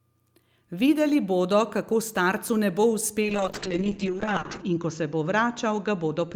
Videli bodo, kako starcu ne bo uspelo odkleniti vrat, in ko se bo vračal, ga bodo